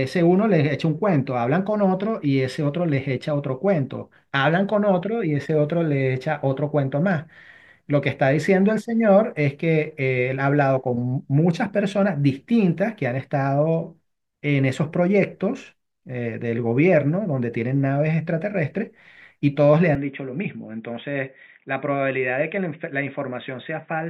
ese uno les echa un cuento, hablan con otro y ese otro les echa otro cuento, hablan con otro y ese otro le echa otro cuento más. Lo que está diciendo el señor es que eh, él ha hablado con muchas personas distintas que han estado en esos proyectos eh, del gobierno donde tienen naves extraterrestres y todos le han dicho lo mismo. Entonces, la probabilidad de que la, inf- la información sea